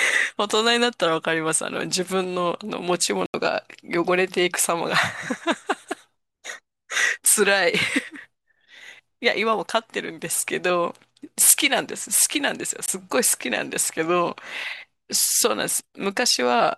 大人になったらわかります。あの、自分の、あの持ち物が汚れていく様が 辛い。いや、今も飼ってるんですけど、好きなんです。好きなんですよ。すっごい好きなんですけど、そうなんです。昔は、